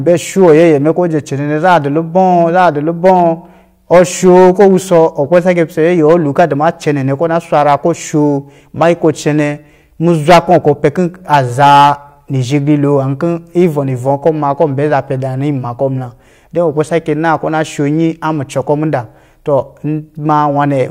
bɛ sho wɔ yɛyɛ mɛ kɔ̄ ɔ jɛ cɛnɛ ɔsɔ̄ nɔ nɛm zá adɔ̄ lubɔ̄? Zá a dɔ̄ lubɔ̄? Ɔ shoo kɔ̄ ɔ wusɔ ɔkpɛ sake sho yɛyɛ wɔ lo kɔ̄ a dɔ̄ ma cɛnɛ nɛ kɔ̄ ɔ na swaraa kɔ̄ ɔ shoo mannyi kɔ̄ ɔ cɛnɛ muzwa kɔ̄ azaa nizhigli lo nwá kó ivɔ̄ nivɔ̄ kɔ̄ ɔmaa kɔ̄ ɔn bɛ za pɛ dá na ima kɔ̄ muna, de ɔ kpɛ sake naa kɔ̄ mudá, tɔn maa nwá nɛ